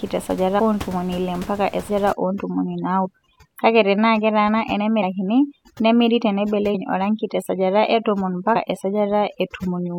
te sajata oo ntomoni Ile mpaka esajata oo ntomoni naaudo kake tenaa ketaana enemirakini nemiri teneibelekeny oranki te sajata etomon mpaka esajata e tomoniuni.